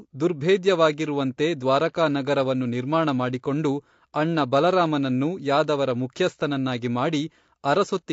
ದುರ್ಭೇದ್ಯವಾಗಿರುವಂತೆ ದ್ವಾರಕಾ ನಗರವನ್ನು ನಿರ್ಮಾಣ ಮಾಡಿಕೊಂಡು ಅಣ್ಣ ಬಲರಾಮನನ್ನು ಯಾದವರ ಮುಖ್ಯಸ್ಥನನ್ನಾಗಿ ಮಾಡಿ ಅರಸೊತ್ತಿಗೇಯನ್ನು